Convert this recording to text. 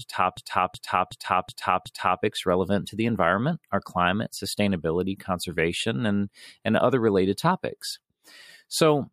topics relevant to the environment, our climate, sustainability, conservation, and, and other related topics. So,